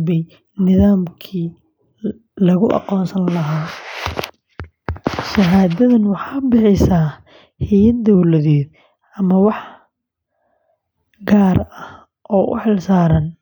nidaamkii lagu aqoonsan lahaa. Shahaadadan waxaa bixisa hay’ad dowladeed ama waax gaar ah oo u xilsaaran